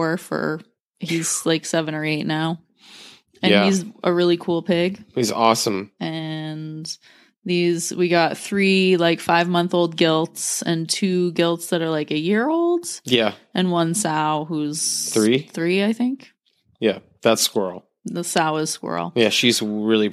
for he's like 7 or 8 now. And yeah. he's a really cool pig. He's awesome. And these, we got three like five month old gilts and two gilts that are like a year old. Yeah. And one sow who's three, three, I think. Yeah. That's squirrel. The sow is squirrel. Yeah. She's really